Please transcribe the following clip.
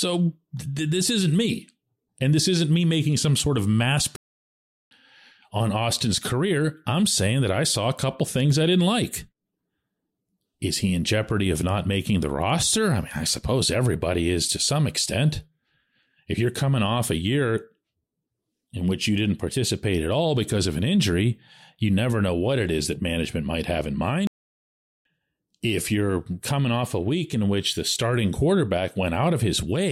So th- this isn't me. And this isn't me making some sort of mass on Austin's career. I'm saying that I saw a couple things I didn't like. Is he in jeopardy of not making the roster? I mean, I suppose everybody is to some extent. If you're coming off a year in which you didn't participate at all because of an injury, you never know what it is that management might have in mind. If you're coming off a week in which the starting quarterback went out of his way,